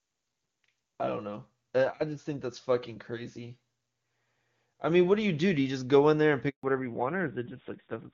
i don't know i just think that's fucking crazy I mean, what do you do? Do you just go in there and pick whatever you want, or is it just like stuff that's